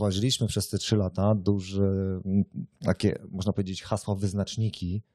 Zauważyliśmy przez te trzy lata duże, takie można powiedzieć, hasła wyznaczniki,